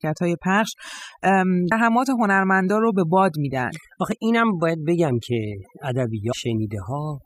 شرکت های پخش زحمات هنرمندا رو به باد میدن آخه اینم باید بگم که ادبیات شنیده ها